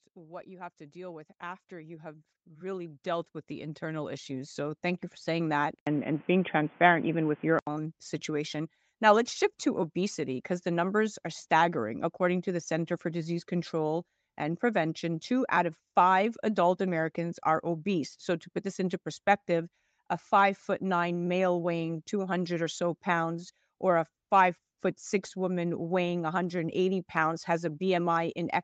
what you have to deal with after you have really dealt with the internal issues. So thank you for saying that and and being transparent even with your own situation. Now let's shift to obesity because the numbers are staggering. According to the Center for Disease Control and Prevention, 2 out of 5 adult Americans are obese. So to put this into perspective, a 5 foot 9 male weighing 200 or so pounds or a 5 foot six woman weighing 180 pounds has a BMI in